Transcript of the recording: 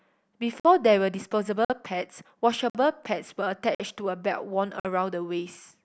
before there were disposable pads washable pads were attached to a belt worn around the waist